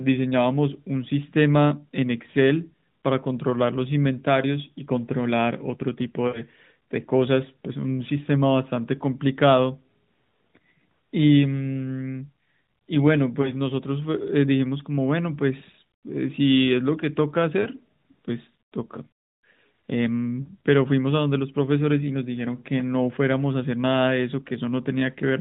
diseñábamos un sistema en Excel para controlar los inventarios y controlar otro tipo de, de cosas, pues un sistema bastante complicado. Y, mm, y bueno, pues nosotros fue- eh, dijimos como, bueno, pues eh, si es lo que toca hacer, pues toca. Em, pero fuimos a donde los profesores y nos dijeron que no fuéramos a hacer nada de eso, que eso no tenía que ver